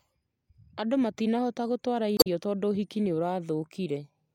Andũ matinahota gũtwara irio tondũ itiki nĩrĩrathũkire